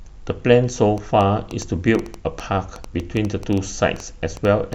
the plan so far is to build A park between the two sites as well